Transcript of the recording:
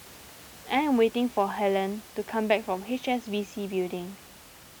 I am waiting for Helene to come back from H S B C Building